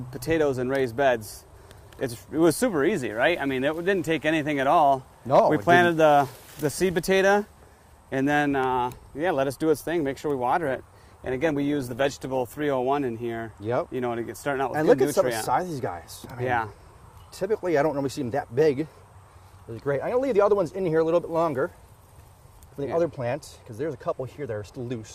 potatoes in raised beds, it's, it was super easy, right? I mean, it didn't take anything at all. No, We planted the, the seed potato and then, uh, yeah, let us do its thing, make sure we water it. And again, we use the vegetable 301 in here. Yep. You know, to it gets starting out with And look at some of the size of these guys. I mean, yeah. Typically, I don't normally see them that big. This great. I'm gonna leave the other ones in here a little bit longer for the yeah. other plants because there's a couple here that are still loose.